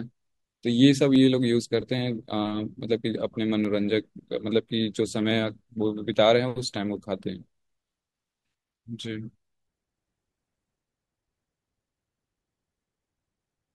तो ये सब ये लोग यूज करते हैं अ, मतलब कि अपने मनोरंजक मतलब कि जो समय वो बिता रहे हैं उस टाइम वो खाते हैं जी